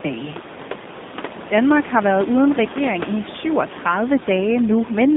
tilbage. Danmark har været uden regering i 37 dage nu, men